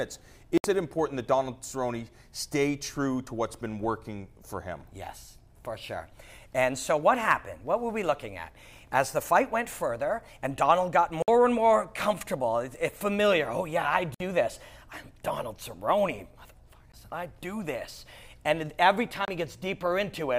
minutes. Is it important that Donald Cerrone stay true to what's been working for him? Yes for sure. And so what happened? What were we looking at? As the fight went further and Donald got more and more comfortable, it, it familiar, oh yeah, I do this. I'm Donald Cerrone, motherfuckers, I do this. And every time he gets deeper into it,